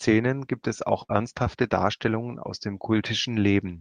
Szenen gibt es auch ernsthafte Darstellungen aus dem kultischen Leben.